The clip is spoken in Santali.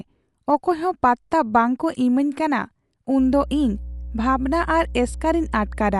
ᱚᱠᱚᱭᱦᱚᱸ ᱯᱟᱛᱛᱟ ᱵᱟᱝᱠᱚ ᱤᱢᱟᱹᱧ ᱠᱟᱱᱟ ᱩᱱᱫᱚ ᱤᱧ ᱵᱷᱟᱵᱽᱱᱟ ᱟᱨ ᱮᱥᱠᱟᱨᱤᱧ ᱟᱴᱠᱟᱨᱟ